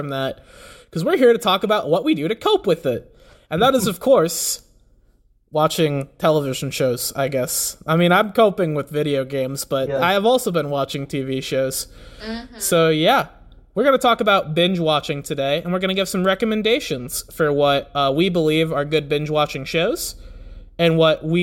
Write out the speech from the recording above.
from that because we're here to talk about what we do to cope with it. And that is of course watching television shows, I guess. I mean, I'm coping with video games, but I have also been watching TV shows. Mm-hmm. So, yeah, we're going to talk about binge watching today, and we're going to give some recommendations for what uh, we believe are good binge watching shows and what we